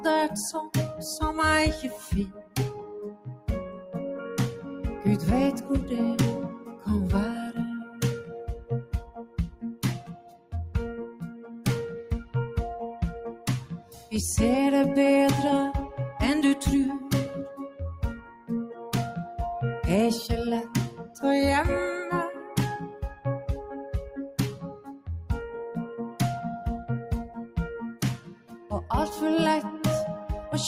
Det er et sånt som er ikke fint Gud veit hvor det kan være. Vi ser det bedre enn du tror. Er ikke lett å gjemme. Og altfor lett